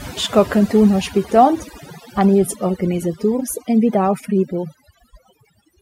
Sco cantun hospitont han ils organisaturs envidau Friburg.